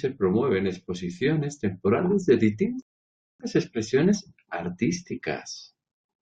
se promueven exposiciones temporales de distintas expresiones artísticas.